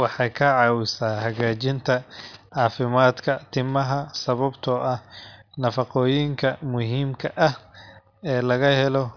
Waxay ka caawisaa hagaajinta caafimaadka timaha sababtoo ah nafaqooyinka muhiimka ah ee laga helo